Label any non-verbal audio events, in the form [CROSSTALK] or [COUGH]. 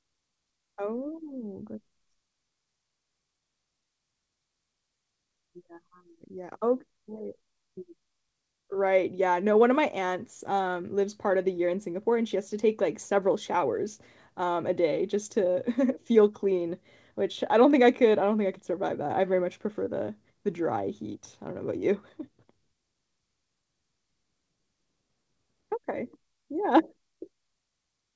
Oh, good. Yeah. Okay. Right. Yeah. No, one of my aunts um lives part of the year in Singapore and she has to take like several showers um a day just to [LAUGHS] feel clean, which I don't think I could I don't think I could survive that. I very much prefer the the dry heat. I don't know about you. [LAUGHS] Okay. Yeah.